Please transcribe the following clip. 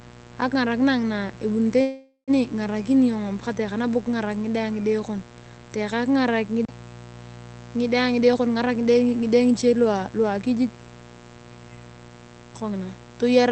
Akingarakina ngina ebuni tani moi kungarakinea iyong ngide a ngide kon kingarak ngide ngicho lua akijij kongina toyara